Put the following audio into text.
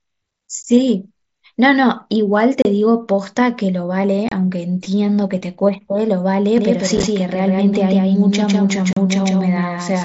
Sí, no, no, igual te digo posta que lo vale, aunque entiendo que te cueste, lo vale, pero sí, es que realmente hay mucha, mucha, mucha humedad, o sea,